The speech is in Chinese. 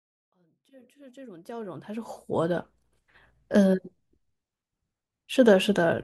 嗯、这就是这种酵种它是活的。嗯。是的，是的。